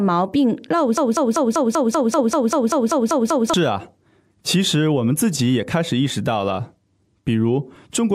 毛病陋是啊，其实我们自己也开始意识到了，比如中国